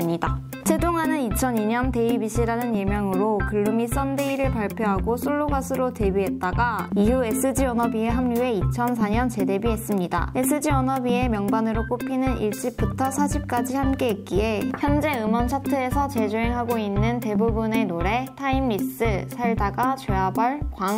더했습니다. 제동아는 2002년 데이빗이라는 일명으로 글루미 썬데이를 발표하고 솔로 가수로 데뷔했다가 이후 SG워너비에 합류해 2004년 재데뷔했습니다. SG워너비의 명반으로 꼽히는 1집부터 4집까지 함께했기에 현재 음원 차트에서 재주행하고 있는 대부분의 노래 타임리스, 살다가, 죄아벌, 광,